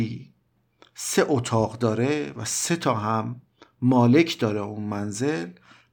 سه اتاق داره و سه تا هم مالک داره اون منزل